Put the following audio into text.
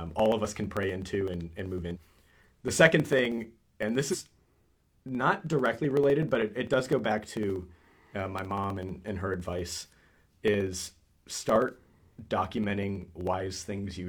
all of us can pray into and, and move The second thing, and this is not directly related, but it, it does go back to uh, my mom and, and her advice, is start documenting wise things you